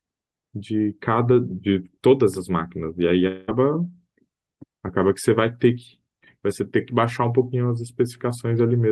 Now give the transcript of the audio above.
de cada, de todas as máquinas. E aí acaba, acaba que você vai ter que, vai ter que baixar um pouquinho as especificações ali mesmo